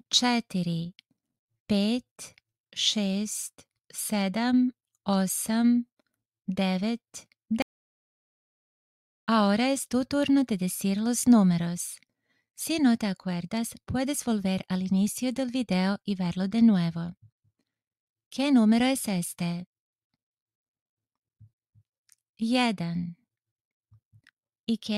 četiri pet šest sedam 8, 9, Ahora es tu turno de decir los números. Si no te acuerdas, puedes volver al inicio del video y verlo de nuevo. ¿Qué número es este? 1. ¿Y qué